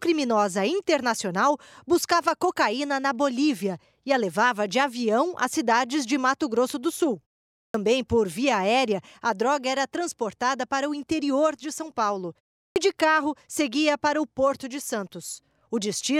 criminosa internacional buscava cocaína na Bolívia e a levava de avião a cidades de Mato Grosso do Sul. Também por via aérea, a droga era transportada para o interior de São Paulo e de carro seguia para o Porto de Santos. O destino